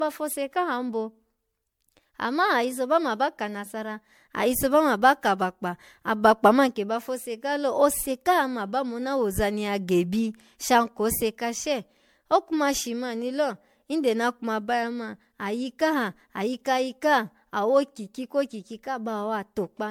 ba fose kaha imbo. Amma aha yiso ba ma ba kanasara, ayiso ba maba kabakpa abakpa man ke ba fose ka lo ose ka me aba mona woza ni ya gebi, shan kose kashe okuma shi mani lo inde na kuma ba ya man ayi kaha, ayi kayi ka, awokyikyi kokyikyi ka ba wawa tokpa